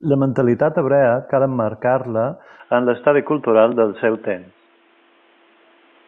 La mentalitat hebrea cal emmarcar-la en l'estadi cultural del seu temps.